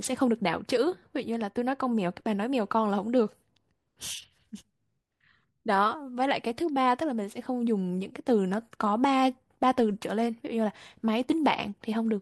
sẽ không được đảo chữ. Ví dụ như là tôi nói con mèo, các bạn nói mèo con là không được. Đó, với lại cái thứ ba tức là mình sẽ không dùng những cái từ nó có ba ba từ trở lên. Ví dụ như là máy tính bảng thì không được,